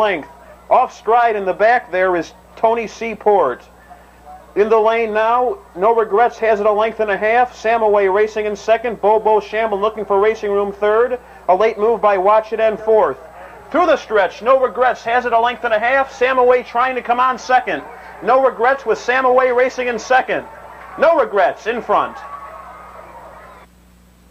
length. Off stride in the back there is Tony Seaport. In the lane now, No Regrets has it a length and a half. Samaway racing in second. Bobo Shamblin looking for racing room third. A late move by Watch It End fourth. Through the stretch, No Regrets has it a length and a half. Samaway trying to come on second. No Regrets with Samaway racing in second. No Regrets in front.